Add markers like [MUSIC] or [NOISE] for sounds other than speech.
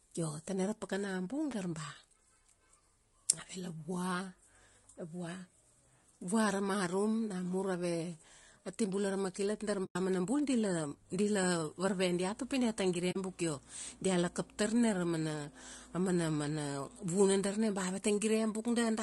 [NOISE] tana ra pakana bung dar ba, ave la vua, la vua, vua ra marum, namur ave, ati bula ra makilalat, dar amana bul dila, dila, varve diat upi diata gire buk io, diala kaptar na ra mana, amana, mana vuna dar na ba aveta gire buk dada